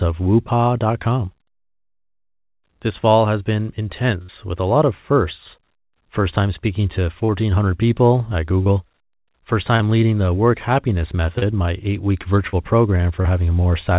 of WooPa.com. This fall has been intense with a lot of firsts. First time speaking to 1,400 people at Google. First time leading the Work Happiness Method, my eight week virtual program for having a more